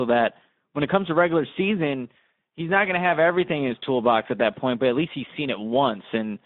that when it comes to regular season, he's not going to have everything in his toolbox at that point. But at least he's seen it once, and